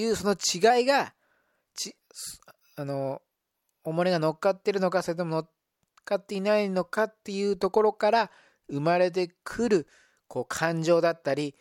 うその違いが、ち、あの、重りが乗っかってるのか、それとも乗っかっていないのかっていうところから生まれてくる、こう感情だったり、